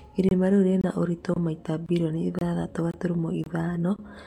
irima rĩu rĩna ũrito maita bilioni ithathatu gaturumo ithano